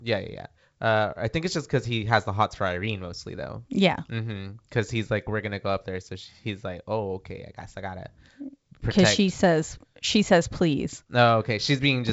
Yeah, yeah, yeah. Uh, I think it's just because he has the hots for Irene mostly, though. Yeah. Because mm-hmm. he's like, we're gonna go up there, so she, he's like, oh, okay, I guess I gotta. Because she says she says please. Oh, okay. She's being just